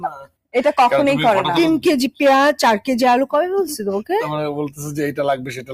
না এটা কখনোই করে না 3 কেজি পেঁয়াজ 4 কেজি আলু কবে বলছিস তোমাকে তোমরা মানে বলতেছে যে এটা লাগবে সেটা